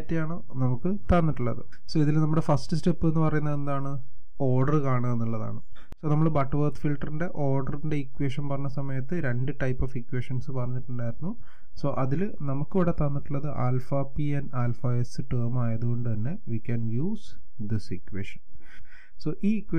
ഡാറ്റയാണ് നമുക്ക് തന്നിട്ടുള്ളത് സോ ഇതിൽ നമ്മുടെ ഫസ്റ്റ് സ്റ്റെപ്പ് എന്ന് പറയുന്നത് എന്താണ് ഓർഡർ കാണുക എന്നുള്ളതാണ് സോ നമ്മൾ ബട്ട്വേർത്ത് ഫിൽറ്ററിൻ്റെ ഓർഡറിൻ്റെ ഇക്വേഷൻ പറഞ്ഞ സമയത്ത് രണ്ട് ടൈപ്പ് ഓഫ് ഇക്വേഷൻസ് പറഞ്ഞിട്ടുണ്ടായിരുന്നു സോ അതിൽ നമുക്കിവിടെ തന്നിട്ടുള്ളത് alpha P and alpha S term ആയതുകൊണ്ട് തന്നെ we can use this equation so ഈ